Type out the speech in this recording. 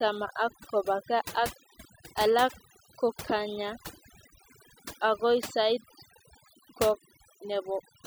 tamaa ak koba kaa ak alakkokanya okoi sait lok ne bo